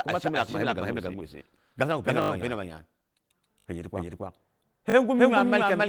kuma ta'a ghemin laghai ko ma pi bil gam gwisi. Gam sam ko mi pina nama nya? Hi yitkwak. Hei gum nwaimal kyaam.